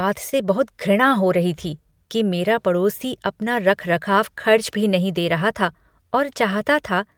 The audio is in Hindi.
बात से बहुत घृणा हो रही थी कि मेरा पड़ोसी अपना रखरखाव खर्च भी नहीं दे रहा था और चाहता था